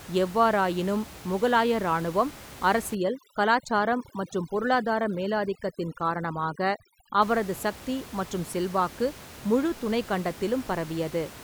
எவ்வாறாயினும், முகலாய இராணுவம், அரசியல், கலாச்சாரம் மற்றும் பொருளாதார மேலாதிக்கத்தின் காரணமாக அவரது சக்தி மற்றும் செல்வாக்கு முழு துணைக்கண்டத்திலும் பரவியது.